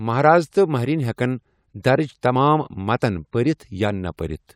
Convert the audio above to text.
مہراز تہٕ مہرِنۍ ہٮ۪کَن درٕج تمام متَن پٔرِتھ یا نَہ پٔرِتھ ۔